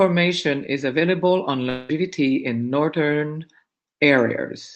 information is available on longevity in northern harriers.